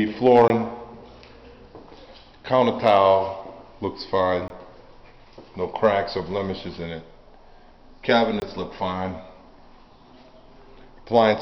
need flooring counter tile looks fine. No cracks or blemishes in it. Cabinets look fine. Appliance